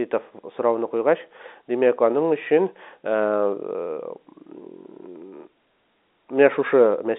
сұрауыны қойғаш демек оның үшін э, э, мен шушы